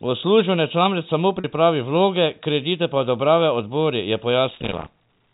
Uslužbenec namreč samo pripravi vloge, kredite pa odobravajo odbori, je pojasnila.